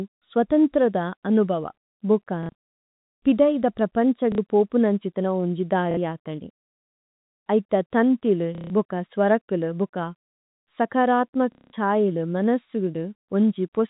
സ്വതന്ത്രദ അനുബവ, ബുക, പിദേഇദ പ്രപñഛഗു പോപു നñഛിതന ഉന്ജി ദരി അṭഹനു। ഐഥ ഥന്ഥിലു, ബുക, സ്വരകിലു, ബുക, സകരത്മക ഛൈലു മനസിഗിദു ഉന്ജി പോസ